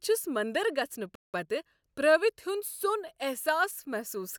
چُھس مندر گژھنہٕ پتہٕ پراوتھِ ہٖند سون احساس محسوس